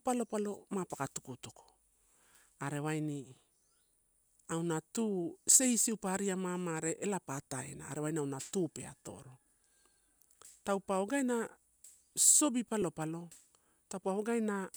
palopalo ma paka tukutuku. Are waini auna tu seisiu pa ari amamre ela pa ataena are waini auna tupeatoro. Taupa wagana sosobi palopalo, tapawana